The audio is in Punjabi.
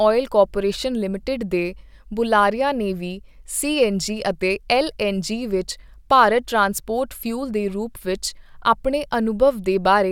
ਆਇਲ ਕਾਰਪੋਰੇਸ਼ਨ ਲਿਮਟਿਡ ਦੇ ਬੁਲਾਰਿਆਂ ਨੇ ਵੀ ਸੀਐੱਨਜੀ ਅਤੇ ਐੱਨਜੀ ਵਿੱਚ ਭਾਰਤ ਟਰਾਂਸਪੋਰਟ ਫਿਊਲ ਦੇ ਰੂਪ ਵਿੱਚ ਆਪਣੇ ਅਨੁਭਵ ਦੇ ਬਾਰੇ